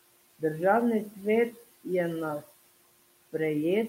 Državni svet je na sprejeto